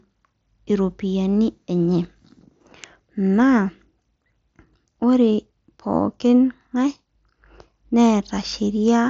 iropiyiani enye naa ore pookin ng'ae neeta sheria